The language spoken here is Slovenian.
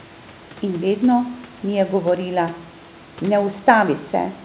In vedno mi je govorila: "Ne ustavi se.